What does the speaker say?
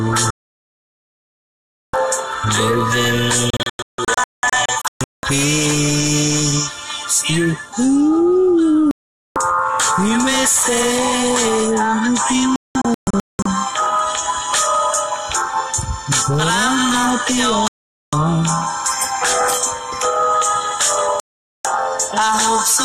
living life in peace you. Ooh, you may say I'm human, but I'm not the only one. I hope